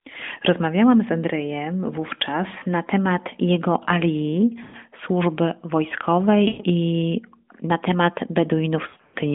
Rozmawiałam z Andrejem wówczas na temat jego alii, służby wojskowej i na temat Beduinów z pustyni